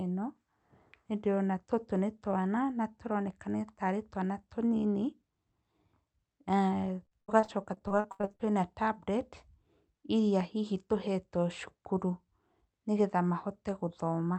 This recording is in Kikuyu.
ĩno, nĩ ndĩrona tũtũ nĩ twana na tũronekana tarĩ twana tũnini tũgacoka tũgakorwo twĩna tablet iria hihi tũhetwo cukuru nĩgetha mahote gũthoma